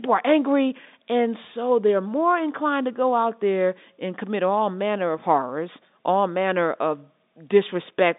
are angry. And so they're more inclined to go out there and commit all manner of horrors, all manner of disrespect